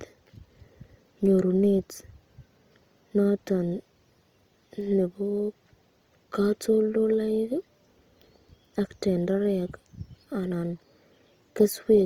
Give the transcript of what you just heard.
nyorunet noton nebo katoltoloik ak tenderek anan keswek